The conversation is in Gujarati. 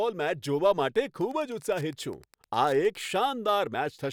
મેચ જોવા માટે ખૂબ જ ઉત્સાહિત છું! આ એક શાનદાર મેચ